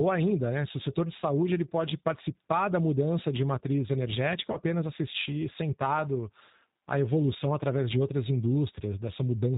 ou ainda, né, se o setor de saúde ele pode participar da mudança de matriz energética apenas assistir sentado à evolução através de outras indústrias dessa mudança